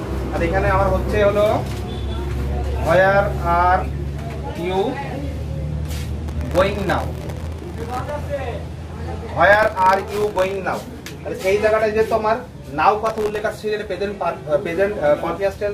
আর এখানে আমার হচ্ছে হলো where are you going now where are you going now তাহলে সেই জায়গাটা যেহেতু আমার নাও কথা উল্লেখ আছে সেখানে প্রেজেন্ট প্রেজেন্ট কন্টিনিউয়াস টেন্স